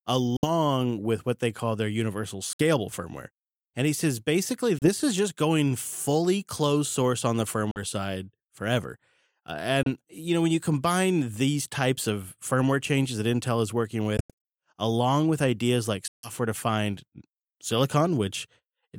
along with what they call their universal scalable firmware. And he says basically, this is just going fully closed source on the firmware side forever. Uh, and, you know, when you combine these types of firmware changes that Intel is working with, along with ideas like software defined silicon, which